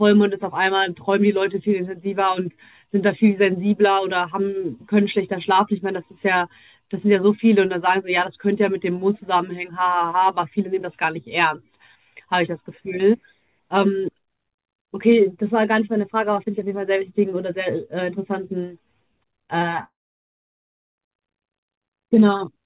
Vollmond ist, auf einmal träumen die Leute viel intensiver und sind da viel sensibler oder haben, können schlechter schlafen. Ich meine, das ist ja, das sind ja so viele und dann sagen so, ja, das könnte ja mit dem Mond zusammenhängen, ha, ha, ha, aber viele nehmen das gar nicht ernst, habe ich das Gefühl. Ähm, okay, das war gar nicht meine Frage, aber finde ich auf jeden Fall sehr wichtigen oder sehr äh, interessanten, äh, genau.